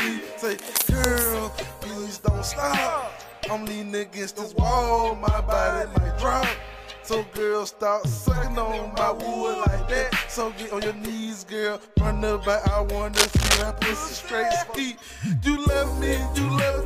me. Say, girl, please don't stop. I'm leaning against this wall. My body might drop. So girl, stop sucking on my wood like that. So get on your knees, girl. Run the back, I wanna see that pussy straight skeet. You love me, you love